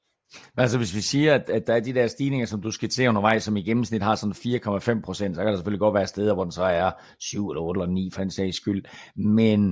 altså hvis vi siger, at, at der er de der stigninger, som du skal se undervejs, som i gennemsnit har sådan 4,5 så kan der selvfølgelig godt være steder, hvor den så er 7 eller 8 eller 9 for en sags skyld. Men